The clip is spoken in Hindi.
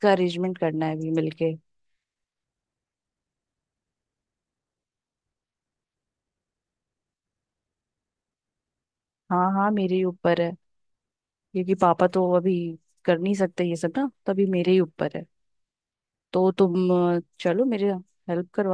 अरेंजमेंट करना है अभी मिलके हाँ हाँ मेरे ही ऊपर है क्योंकि पापा तो अभी कर नहीं सकते ये सब ना तो अभी मेरे ही ऊपर है तो तुम अ, चलो मेरे हेल्प करवा